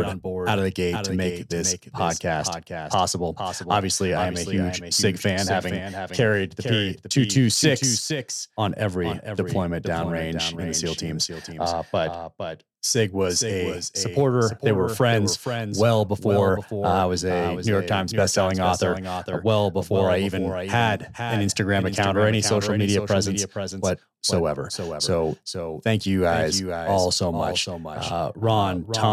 on board out of the gate to make this podcast possible. Obviously, I am a huge SIG fan, having carried the P226 on every deployment downrange in the SEAL teams. Uh, but SIG was a supporter. They were friends well before uh, I was a New York Times bestselling author, uh, well before I even had an Instagram account or any social media presence whatsoever. So, thank you guys all so much uh, Ron,